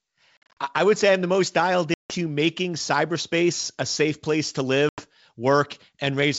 I would say I'm the most dialed into making cyberspace a safe place to live, work, and raise